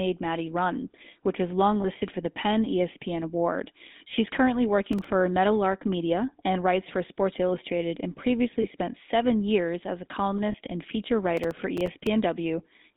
Made Maddy Run, which was longlisted for the PEN/ESPN Award. She's currently working for Meadowlark Media and writes for Sports Illustrated, and previously spent seven years as a columnist and feature writer for ESPNW,